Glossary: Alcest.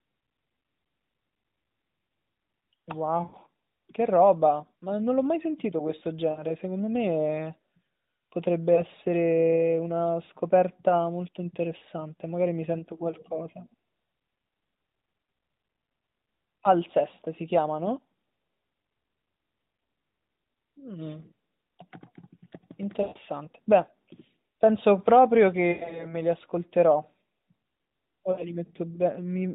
Wow, che roba. Ma non l'ho mai sentito questo genere. Secondo me potrebbe essere una scoperta molto interessante. Magari mi sento qualcosa. Alcest si chiamano? Mm, interessante. Beh, penso proprio che me li ascolterò. li metto be- mi,